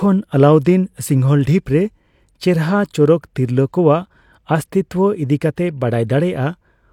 ᱡᱚᱠᱷᱚᱱ ᱟᱞᱟᱩᱫᱫᱤᱱ ᱥᱤᱝᱦᱚᱞ ᱰᱷᱤᱯ ᱨᱮ ᱪᱮᱨᱦᱟ ᱪᱚᱨᱚᱠ ᱛᱤᱨᱞᱟᱹ ᱠᱚᱣᱟᱜ ᱚᱥᱛᱷᱤᱛᱚ ᱤᱫᱤᱠᱟᱛᱮ ᱵᱟᱲᱟᱭ ᱫᱟᱲᱮᱭᱟᱜᱼᱟ,